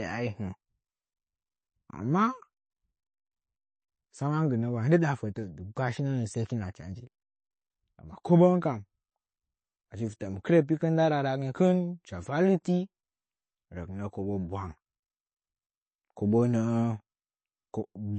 ai amma tsamagɨ nɚwa ai ndɨɗa fɚtɚ dɨggba shinɚnɚɚ sai kin change amma kobon kam achi fɨte mɨ ktrɚ pikɨn nda rarangɚkin hɨcha valleti rɚgɨnɚ kobon bwang kobo nɚɚ ‘’ko